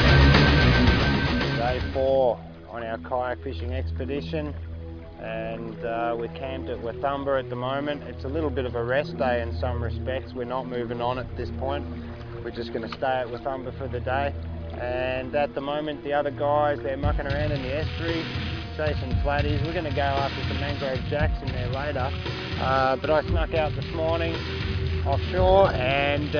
expedition and uh, we're camped at Wathumba at the moment. It's a little bit of a rest day in some respects. We're not moving on at this point. We're just going to stay at Wathumba for the day. And at the moment, the other guys, they're mucking around in the estuary, chasing flatties. We're going to go after some mangrove jacks in there later. Uh, but I snuck out this morning offshore and